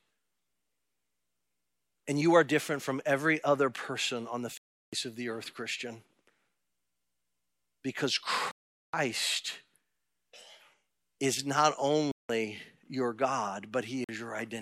And you are different from every other person on the face of the earth, Christian, because Christ is not only your God, but He is your